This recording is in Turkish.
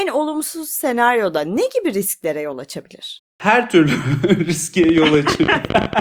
olumsuz senaryoda ne gibi risklere yol açabilir? Her türlü riske yol açabilir.